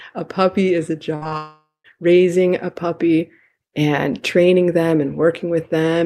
A puppy is a job. Raising a puppy and training them and working with them.